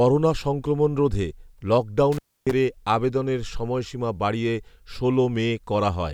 corona সংক্রমণ রোধে লকডাউনের জেরে আবেদনের সময়সীমা বাড়িয়ে ষোল মে করা হয়